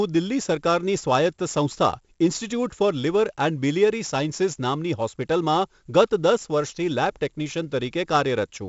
હું દિલ્હી સરકારની સ્વાયત્ત સંસ્થા, institute of liver and biliary sciences નામની હોસ્પિટલમાં ગત દસ વર્ષથી લેબ ટેક્નિશિયન તરીકે કાર્યરત છું.